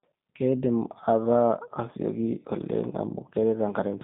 keidim ataa asioki oleng amu keret enkare enchan